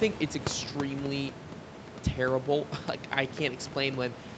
think it's extremely terrible. Like, I can't explain when